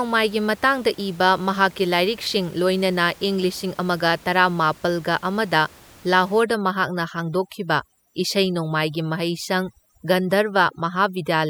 ꯅꯣꯡꯃꯥꯏꯒꯤ ꯃꯇꯥꯡꯗ ꯏꯕ ꯃꯍꯥꯛꯀꯤ ꯂꯥꯏꯔꯤꯛꯁꯤꯡ, ꯂꯣꯏꯅꯅ ꯏꯪ ꯂꯤꯁꯤꯡ ꯑꯃꯒ ꯇꯔꯥꯃꯥꯄꯜꯒ ꯑꯃꯗ ꯂꯥꯍꯣꯔꯗ ꯃꯍꯥꯛꯅ ꯍꯥꯡꯗꯣꯛꯈꯤꯕ ꯏꯁꯩ ꯅꯣꯡꯃꯥꯏꯒꯤ ꯃꯍꯩꯁꯪ ꯒꯟꯙꯔꯕ ꯃꯍꯥꯕꯤꯗ꯭ꯌꯥꯂꯌ